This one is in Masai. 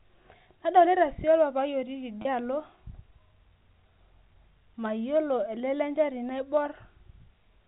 nadolta si orpapai otii tidialo mayiolo ele lenchati naibor